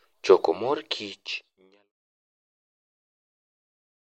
Choko mor kich nyalo konyo ahinya e rito alwora.